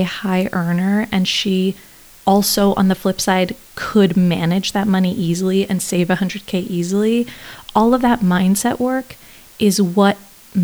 high earner, and she also, on the flip side, could manage that money easily and save 100K easily. All of that mindset work is what